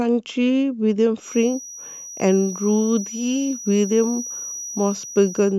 Chuan Jin William Flint and Rudy William Mosbergen